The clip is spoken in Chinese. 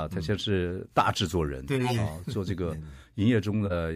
他现在是大制作人，对对啊，做这个营业中的